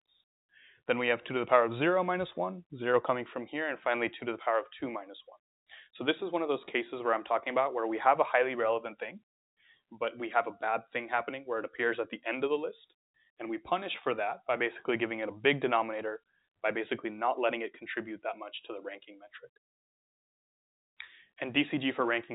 Then we have 2 to the power of 0 minus 1, 0 coming from here, and finally 2 to the power of 2 minus 1. So this is one of those cases where I'm talking about where we have a highly relevant thing, but we have a bad thing happening where it appears at the end of the list, and we punish for that by basically giving it a big denominator by basically not letting it contribute that much to the ranking metric. And DCG for ranking